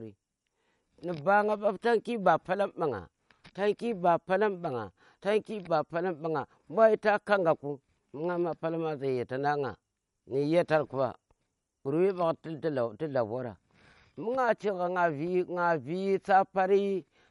ni banga mba tanki mba palam mba nga, tanki ba palam mba nga, tanki ba palam mba nga mbu wayi ta khangha ku mbu nga ma palama za ye ta dan nga nuyi yatar ku mba kuruwe mba tu dlab tu dlab wara, mbu nga chingha nga vi nga vi sapari